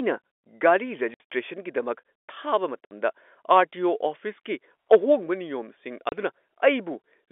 ꯑꯩꯅ ꯒꯥꯔꯤ ꯔꯦꯖꯤꯁꯇ꯭ꯔꯦꯁꯟꯒꯤꯗꯃꯛ ꯊꯥꯕꯥ ꯃꯇꯝꯗ ꯑꯥꯔ. ꯇꯤ. ꯑꯣ. ꯑꯣꯐꯤꯁꯀꯤ ꯑꯍꯣꯡꯕ ꯅꯤꯌꯣꯝꯁꯤꯡ ꯑꯗꯨꯅ ꯑꯩꯕꯨ